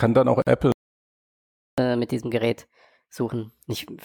kann dann auch Apple mit diesem Gerät suchen. Ich